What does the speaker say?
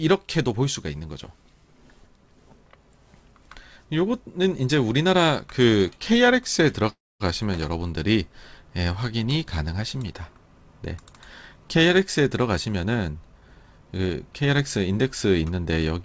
이렇게도 볼 수가 있는 거죠. 요거는 이제 우리나라 그 KRX에 들어가시면 여러분들이 예, 확인이 가능하십니다. 네. KRX에 들어가시면은 그 KRX 인덱스 있는데